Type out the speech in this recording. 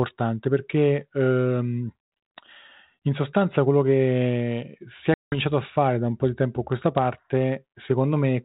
importante? Perché ehm, in sostanza quello che si è cominciato a fare da un po' di tempo a questa parte, secondo me, è